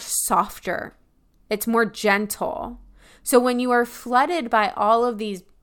softer, it's more gentle. So when you are flooded by all of these